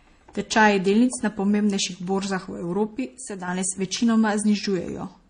Tečaji delnic na pomembnejših borzah v Evropi se danes večinoma znižujejo.